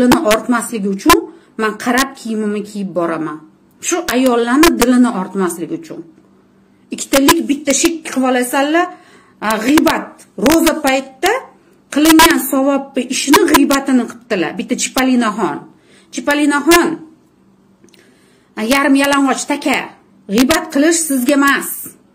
dilini ortmasligi uchun man qarab kiyimimni kiyib boraman shu ayollarni dilini ortmaslik uchun ikkitalik bitta shik qilib olasanlar g'iybat ro'za paytda qilingan savobni ishini g'iybatini qilibdilar bitta chipalinaxon chipalinaxon yarim yalang'och taka g'iybat qilish sizga emas